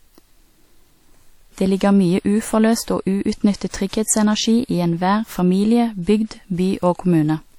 Det ligger mye uforløst og uutnyttet trygghetsenergi i enhver familie, bygd, by og kommune.